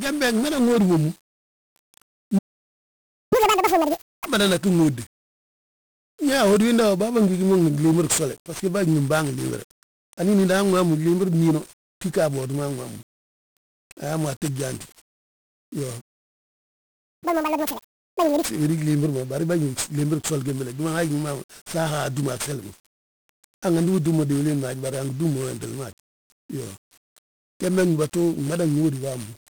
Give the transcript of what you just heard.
Gembe gmada, ŋóodu momu, nsdu ugí yaa bâan ma bâfuuŋna gi, bâmadana gi ŋóode. Ñe a hódi wiinda wo, mbamba ngi gí mo ngi glimbiri gsole, basgo bâgí ngi mbaa glimbire. Anín hiinda han wammu glimbiri nniino, gtiga a boti ma han wammu, ayaa mo atti gyaanti. Iyoo boli mo bâloti mo gsele, bâgí ngi wédi glimbiri ma, bari bâgi ngi glimbiri gsoli gembele ngi haji sa ahaa atúm a gseli ma hanganti utúm mo diwiliin ma haj bari angi túm mo wenteli ma haj. Iyoo, gembe gdúbatu gmada ŋóode wammu.